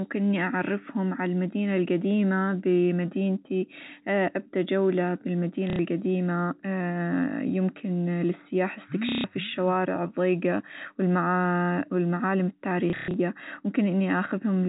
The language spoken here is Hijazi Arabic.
ممكن إني أعرفهم على المدينة القديمة بمدينتي أبدأ جولة بالمدينة القديمة، يمكن للسياح استكشاف الشوارع الظيقة، -والمعا- والمعالم التاريخية، ممكن إنى آخذهم